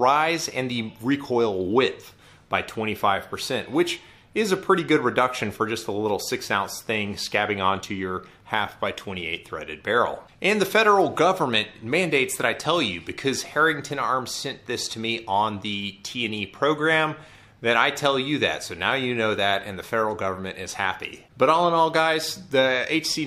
rise and the recoil width by 25%, which is a pretty good reduction for just a little six ounce thing scabbing onto your half by 28 threaded barrel. And the federal government mandates that I tell you because Herrington Arms sent this to me on the T&E program then I tell you that. So now you know that, and the federal government is happy. But all in all, guys, the HC9C